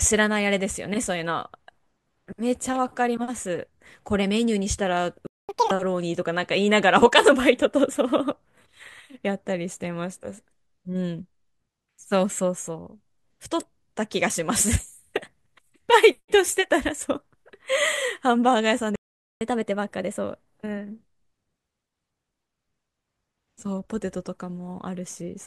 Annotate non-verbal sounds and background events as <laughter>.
知らないあれですよね、そういうの。めっちゃわかります。これメニューにしたらウケるだろうにとかなんか言いながら他のバイトとそう <laughs> やったりしてました。うん。そうそうそう。太った気がします。<laughs> バイトしてたらそう。ハンバーガー屋さんで食べてばっかでそう。うん。そう、ポテトとかもあるし、